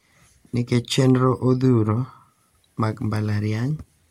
Nikech chenro odhuro mag mbalariany,